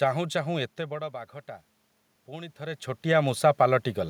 ଚାହୁଁ ଚାହୁଁ ଏତେ ବଡ଼ ବାଘଟା, ପୁଣି ଥରେ ଛୋଟିଆ ମୂଷା ପାଲଟିଗଲା